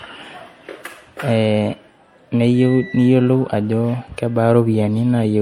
niyieu niyiolou ajo kebaa iropiyiani naayiouni